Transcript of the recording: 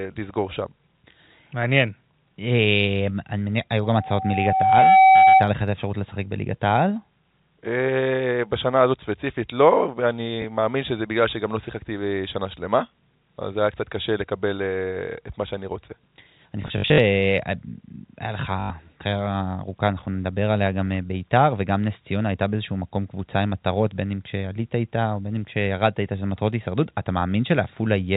לסגור שם. מעניין. אה, אני, היו גם הצעות מליגת העל? זאת אומרת, הייתה לך את האפשרות לשחק בליגת העל? אה, בשנה הזאת ספציפית לא, ואני מאמין שזה בגלל שגם לא שיחקתי שנה שלמה, אז זה היה קצת קשה לקבל אה, את מה שאני רוצה. אני חושב שהיה לך קריירה ארוכה, אנחנו נדבר עליה גם אה, בית"ר, וגם נס ציונה הייתה באיזשהו מקום קבוצה עם מטרות, בין אם כשעלית איתה, או בין אם כשירדת איתה, שזה מטרות הישרדות. אתה מאמין שלעפולה